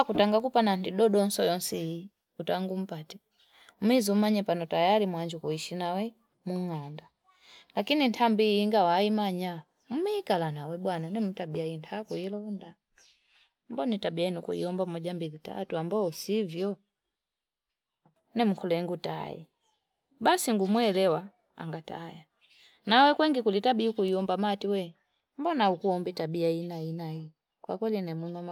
kutangakupa na ndido donso yonsi, kutangumpati. Mwezi umanye panotayari mwanju kuhishina we, munganda. Lakini ntambi inga waimanya. Mwikala na webwana. Nenu mtabia inataku ilo onda. Mbo nitabia inu kuyomba moja mbili tatu. Mbo osivyo? Nenu mkule ngu taye. Basi ngu mwelewa, angataye. Na weku engi kulitabiu kuyomba mati we. Mbo na ukuombi tabia inayinayi? Kwa kujine mnuma